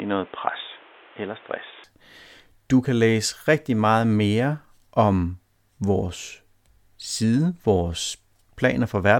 noget pres eller stress. Du kan læse rigtig meget mere om vores side, vores planer for